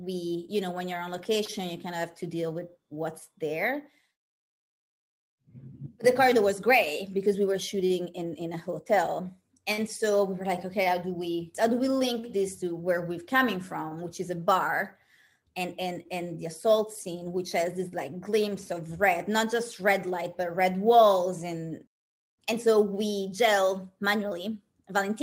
we, you know, when you're on location, you kind of have to deal with what's there. the corridor was gray because we were shooting in, in a hotel. And so we were like, okay, how do we how do we link this to where we're coming from, which is a bar? and and and the assault scene which has this like glimpse of red not just red light but red walls and and so we gel manually valentina